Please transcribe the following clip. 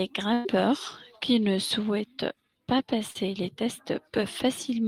grimpeurs qui ne souhaitent pas passer les tests peuvent facilement